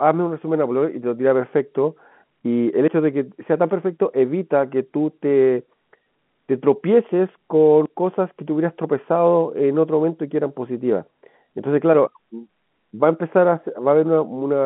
hazme un resumen de Napoleón y te lo tira perfecto y el hecho de que sea tan perfecto evita que tú te, te tropieces con cosas que te hubieras tropezado en otro momento y que eran positivas. Entonces, claro, va a empezar a, se- va a haber una, una,